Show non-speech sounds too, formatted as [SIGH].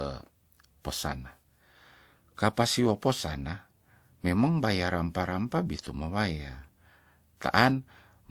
[HESITATION] posana kapa siwo posana memeng baya rampa rampa bitu me waya taan